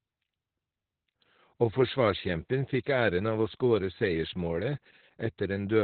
Og forsvarskjempen fikk æren av å score seiersmålet etter en